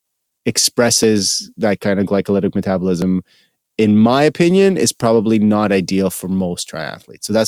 expresses that kind of glycolytic metabolism in my opinion is probably not ideal for most triathletes so that's